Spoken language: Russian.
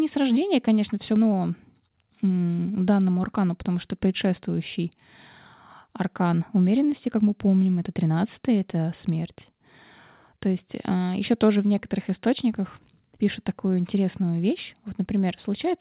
не с рождения, конечно, все дано данному аркану, потому что предшествующий аркан умеренности, как мы помним, это 13-й, это смерть. То есть а, еще тоже в некоторых источниках пишут такую интересную вещь. Вот, например, случается